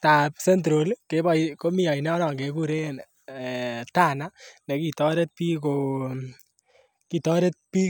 komostab central ii komii oino non keguren Tana nekitoret biik ko kitoret